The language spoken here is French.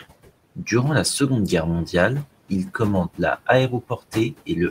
Durant la Seconde Guerre mondiale, il commande la aéroportée et le